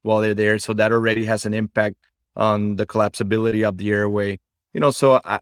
while they're there. So that already has an impact on the collapsibility of the airway you know, so I,